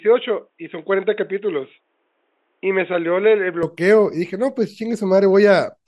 18 y son 40 capítulos y me salió el, el bloqueo y dije, no, pues chingue su madre, voy a,